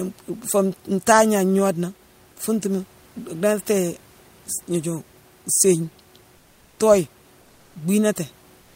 an gnoodena, fuuntumi, dhiinghtatii-si-gnooju sééyigna, thoyi, bhiinati,